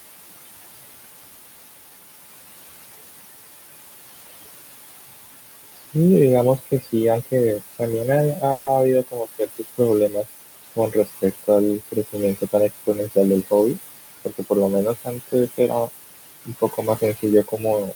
Sí, digamos que sí, aunque también hay- ha habido como ciertos problemas con respecto al crecimiento tan exponencial del hobby, porque por lo menos antes era un poco más sencillo como